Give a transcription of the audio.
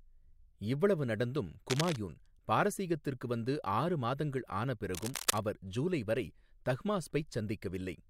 இவ்வளவு நடந்தும், குமாயூன் பாரசீகத்திற்கு வந்து ஆறு மாதங்கள் ஆன பிறகும் அவர் ஜூலை வரை தஹ்மாஸ்பைச் சந்திக்கவில்லை.